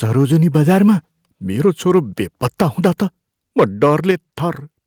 सरोजिनी बजारमा मेरो छोरो बेपत्ता हुँदा त म डरले थरथर